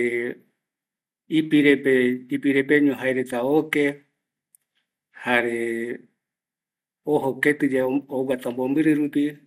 ipire peño jae reta oke, jare ojo ketɨ yave oguata mbombɨrɨ rupi,